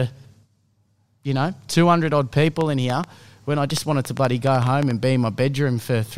you know, 200 odd people in here when I just wanted to bloody go home and be in my bedroom for three